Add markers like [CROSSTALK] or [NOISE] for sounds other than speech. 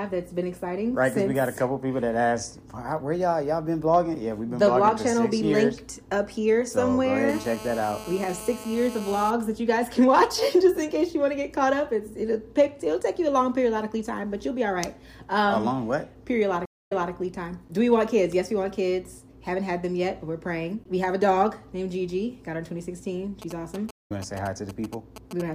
that's been exciting. Right, because we got a couple people that asked, "Where y'all? Y'all been vlogging? Yeah, we've been. The vlog channel will be years. linked up here somewhere. So go ahead and check that out. We have six years of vlogs that you guys [LAUGHS] can watch, [LAUGHS] just in case you want to get caught up. It's it'll it'll take you a long periodically time, but you'll be all right. Um, a long what? Periodically time. Do we want kids? Yes, we want kids. Haven't had them yet, but we're praying. We have a dog named Gigi. Got her in 2016. She's awesome. want to say hi to the people? We don't have